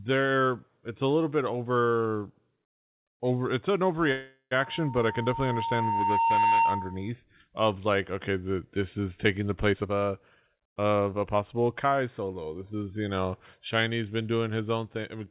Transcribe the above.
they're it's a little bit over over it's an overreaction but i can definitely understand the sentiment underneath of like okay the, this is taking the place of a of a possible kai solo this is you know SHINee's been doing his own thing I mean,